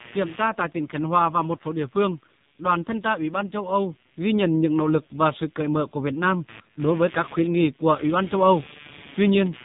kiểm tra tại tỉnh Khánh Hòa và một số địa phương, đoàn thanh tra Ủy ban châu Âu ghi nhận những nỗ lực và sự cởi mở của Việt Nam đối với các khuyến nghị của Ủy ban châu Âu. Tuy nhiên,